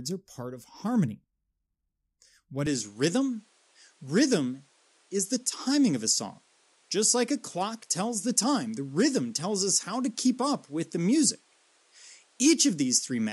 are part of harmony. What is rhythm? Rhythm is the timing of a song. Just like a clock tells the time, the rhythm tells us how to keep up with the music. Each of these three